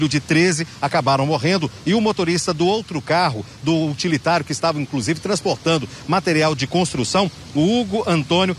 de 13 acabaram morrendo e o motorista do outro carro, do utilitário que estava inclusive transportando material de construção, o Hugo Antônio,